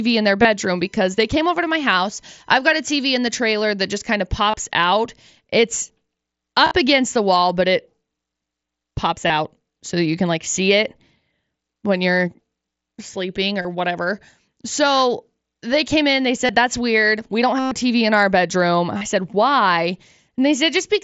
TV in their bedroom because they came over to my house. I've got a TV in the trailer that just kind of pops out. It's up against the wall, but it pops out so that you can like see it when you're sleeping or whatever. So they came in, they said, That's weird. We don't a TV in our bedroom. I said, Why? And they said, just